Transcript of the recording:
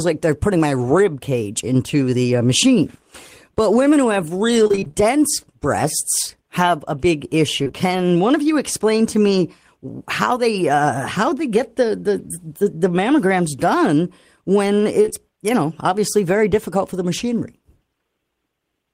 like they're putting my rib cage into the uh, machine. But women who have really dense breasts have a big issue. Can one of you explain to me how they uh, how they get the, the the, the mammograms done when it's you know obviously very difficult for the machinery?